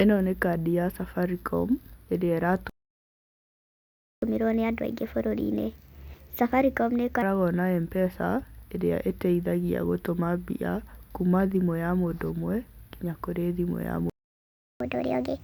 Ĩno nĩ kandi ya safaricom, ĩrĩa ĩratũmĩrwo nĩ andũ aingĩ bũrũri-inĩ. Safaricom nĩ ĩkoragwo na mpesa ĩrĩa ĩteithagia gũtũma mbia kuma thimũ ya mũndũ ũmwe nginya kũrĩ thimũ ya mũndũ ũrĩa ũngĩ.